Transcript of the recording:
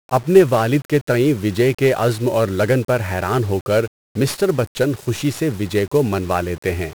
اپنے والد کے تئیں وجے کے عزم اور لگن پر حیران ہو کر، مسٹر بچن خوشی سے وجے کو منوا لیتے ہیں۔